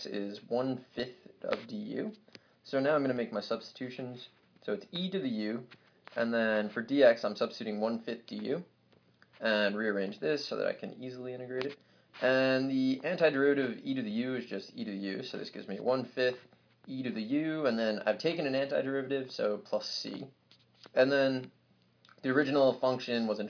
is 1 fifth of du. So now I'm going to make my substitutions. So it's e to the u, and then for dx I'm substituting 1 fifth du, and rearrange this so that I can easily integrate it. And the antiderivative e to the u is just e to the u, so this gives me 1 fifth e to the u, and then I've taken an antiderivative, so plus c. And then the original function was in